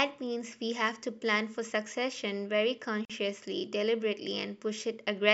that means we have to plan for succession very consciously deliberately and push it